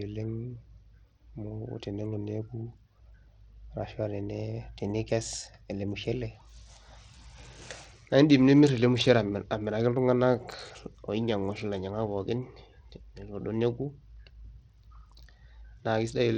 oleng' amu te nelo neaku ashu tenikes ele mushele naa kimir ele mushele amiraki iltung'ana oinyang'u arashu ilainyang'ak pooki naa kisidai